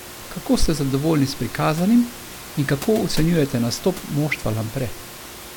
Kako ste zadovoljni s prikazanim in kako ocenjujete nastop moštva Lampre?